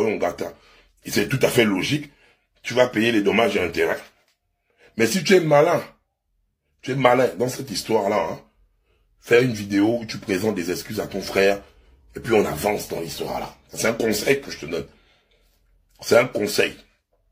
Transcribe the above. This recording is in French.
un gata. Et c'est tout à fait logique, tu vas payer les dommages et intérêts. Mais si tu es malin, tu es malin dans cette histoire-là, hein, faire une vidéo où tu présentes des excuses à ton frère, et puis on avance dans l'histoire là. C'est un conseil que je te donne. C'est un conseil.